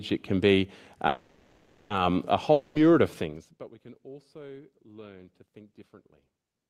it can be um, a whole myriad of things, but we can also learn to think differently.